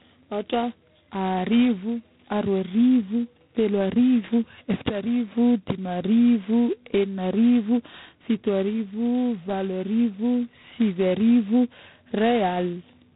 ôtra, arivo, aroarivo, teloarivo, eftrarivo, dimarivo, egninarivo, fitoarivo, valoarivo, sivarivo, irary aligny